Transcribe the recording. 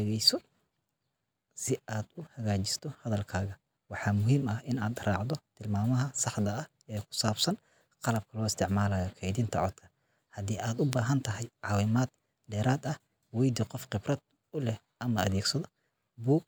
dhageyso si aad u hagaajiso hadalkaga. Waxaa muhiim ah inaad raacdo tilmaamaha saxda ah ee ku saabsan qalabka loo isticmaalayo kaydinta codka. Haddii aad u baahan tahay caawimaad dheeraad ah, weydii qof khibrad u leh ama adeegso buug